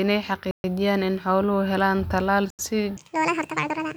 inay xaqiijiyaan in xooluhu helaan talaal si looga hortago cudurrada.